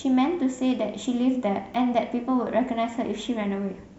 meant to say that she lived there and that people would recognise her if she ran away